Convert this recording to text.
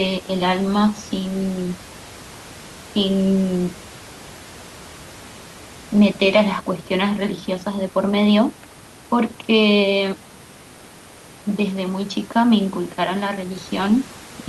el alma sin, sin meter a las cuestiones religiosas de por medio, porque desde muy chica me inculcaron la religión